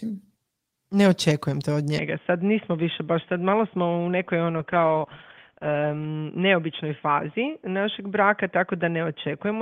Ne očekujem to od njega. Sad nismo više baš, sad malo smo u nekoj ono kao neobičnoj fazi našeg braka, tako da ne očekujemo